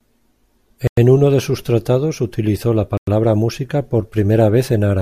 En uno de sus tratados utilizó la palabra música por primera vez en